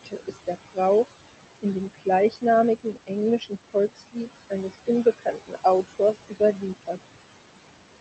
ist der Brauch in dem gleichnamigen englischen Volkslied eines unbekannten Autors überliefert.